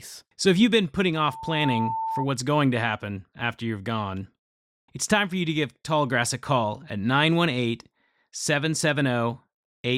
peace. So, if you've been putting off planning for what's going to happen after you've gone, it's time for you to give Tallgrass a call at 918 770